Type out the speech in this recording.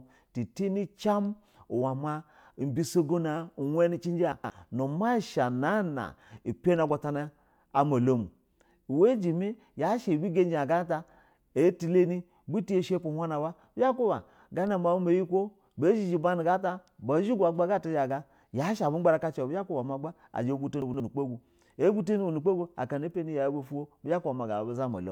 ta tani cin mu uwɛ ma ubuso gana in uwani ci jiji an. Nu uma sha mu nana ma panɛ agwatana amɛ domu uwajimɛ ya shɛ abu gajɛ an gana ata, ati lani bu tiɛ yɛ shɛ pɛ uhuin uba, bizhɛ ba kuba gana mau maiko bazhɛji ubanu uba gana ata zhɛ go aba aga tuyaga abu gbaraji yashɛ a ba gbara ci a gana ata zha abu to no bu na gbo gu a patani yau bu ofu bo tu ma karata ata